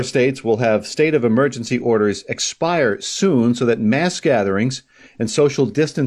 states will have state of emergency orders expire soon so that mass gatherings and social distancing